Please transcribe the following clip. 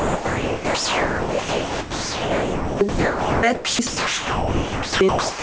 ovrednotilo več tisoč Slovenskih